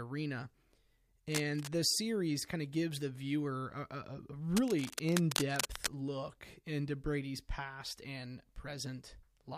Arena. And this series kind of gives the viewer a, a really in depth look into Brady's past and present